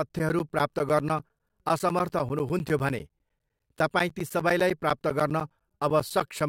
तथ्यहरू प्राप्त गर्न असमर्थ हुनुहुन्थ्यो भने, तपाईँ ती सबैलाई प्राप्त गर्न अब सक्षम